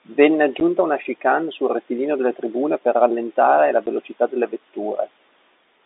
Venne aggiunta una "chicane" sul rettilineo delle tribune per rallentare la velocità delle vetture.